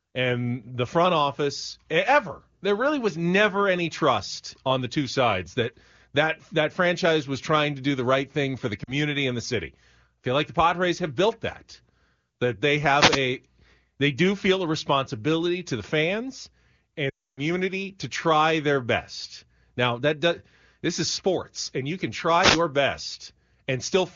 and the front office ever. There really was never any trust on the two sides that that that franchise was trying to do the right thing for the community and the city. I feel like the Padres have built that. That they have a they do feel a responsibility to the fans and community to try their best. Now that does, this is sports and you can try your best and still